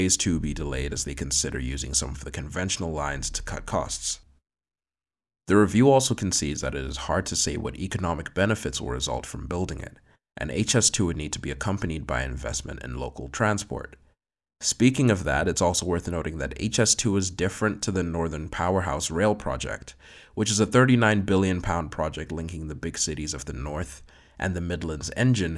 2 be delayed as they consider using some of the conventional lines to cut costs. The review also concedes that it is hard to say what economic benefits will result from building it, and HS2 would need to be accompanied by investment in local transport. Speaking of that, it's also worth noting that HS2 is different to the Northern Powerhouse Rail project, which is a 39 billion pound project linking the big cities of the North and the Midlands Engine,